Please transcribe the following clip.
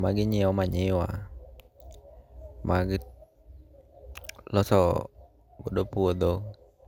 ginyiew manyiwa magiloso godo puodho